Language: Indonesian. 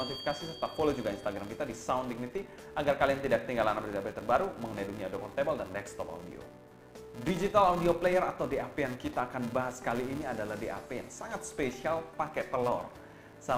notifikasi, serta follow juga Instagram kita di Sound Dignity agar kalian tidak ketinggalan update-update terbaru mengenai dunia audio portable dan desktop audio. Digital audio player atau DAP yang kita akan bahas kali ini adalah DAP yang sangat spesial pakai telur. Salah